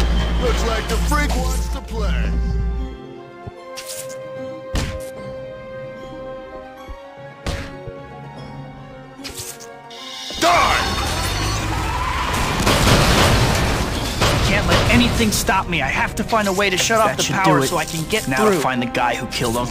stop me. I have to find a way to shut that off the power so I can get now through. Now to find the guy who killed Uncle